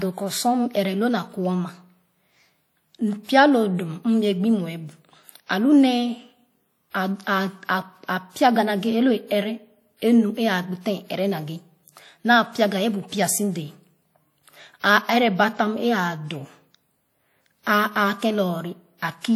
doo kor sur ɛrɛ lo na ko ama pya lo dum m yie gbo mue bu alu nee a ca a piaga naghe loo e ɛrɛ nu é aa gbo tèn ẽ ɛrɛ nagbe naa piega é bu pia si dee a ɛra batam é ãã doo a ããkèn lɔɔre a kü